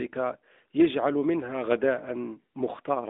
ذلك يجعل منها غذاء مختارا